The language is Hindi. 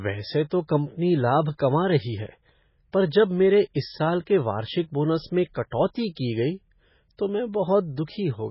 वैसे तो कंपनी लाभ कमा रही है, पर जब मेरे इस साल के वार्षिक बोनस में कटौती की गई तो मैं बहुत दुखी हो